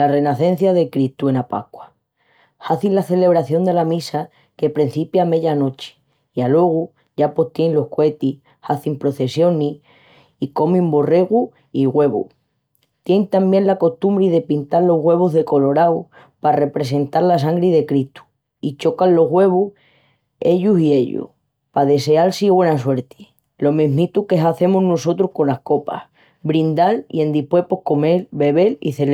la renacencia de Cristu ena Pascua. Hazin la celebración dela misa que prencipia a meya nochi i aluegu ya pos tienin los cuetis, hazin prossecionis. I comin borregu, i güevus. Tienin tamién la costumbri de pintal los güevus de colorau pa represental la sangri de Cristu i chocan los güevus ellus i ellus, pa deseal-si güena suerti, lo mesmitu que hazemus nusotrus conas copas: brindal i endispués pos comel, bebel i